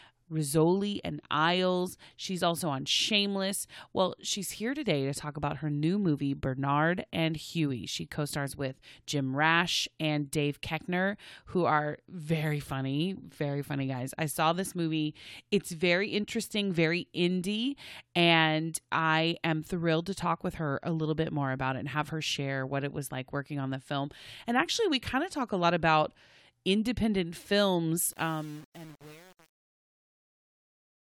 Rizzoli and Isles. She's also on Shameless. Well, she's here today to talk about her new movie, Bernard and Huey. She co stars with Jim Rash and Dave Koechner, who are very funny, very funny guys. I saw this movie. It's very interesting, very indie, and I am thrilled to talk with her a little bit more about it and have her share what it was like working on the film. And actually, we kind of talk a lot about independent films um, and where they kind of